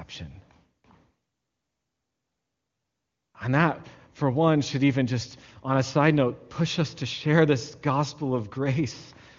exception. And that, for one, should even just, on a side note, push us to share this gospel of grace